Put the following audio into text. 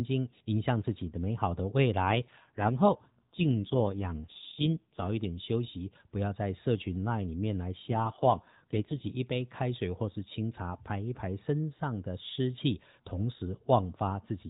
心，迎向自己的美好的未来。然后。静坐养心，早一点休息，不要在社群那里面来瞎晃。给自己一杯开水或是清茶，排一排身上的湿气，同时旺发自己